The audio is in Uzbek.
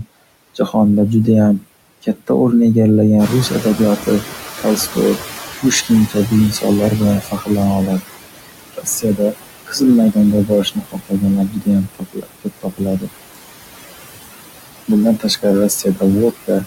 jahonda judayam katta o’rin egallagan rus adabiyoti Tolstoy, Pushkin kabi insonlar bilan faxrlana oladi. Rossiyada Qizil maydonga borishni xohlaganlar judayam top- ko’p topiladi. Bundan tashqari Rossiyada vodka